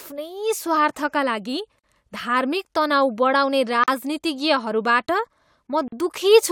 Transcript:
आफ्नै स्वार्थका लागि धार्मिक तनाव बढाउँने राजनीतिज्ञहरूबाट म दुखी